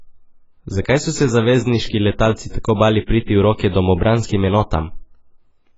Zakaj so se zavezniški letalci tako bali priti v roke domobranskim enotam?